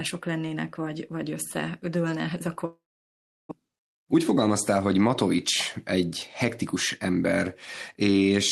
lennének, vagy, vagy összedőlne ez a Úgy fogalmaztál, hogy Matovics egy hektikus ember, és